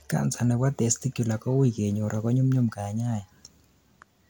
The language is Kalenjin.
cancer nebo testicular kowuui kenyor ago nyumnyum kanyaet